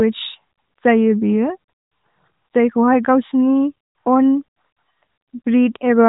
त्सय बिरे, त्सय कुहै कौसिनि ओन् ब्रीद् एब